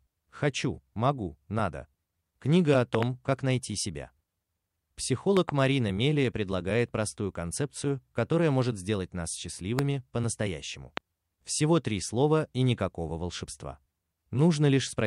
Хочу, могу, надо. Книга о том, как найти себя. Психолог Марина Мелия предлагает простую концепцию, которая может сделать нас счастливыми по-настоящему. Всего три слова и никакого волшебства. Нужно лишь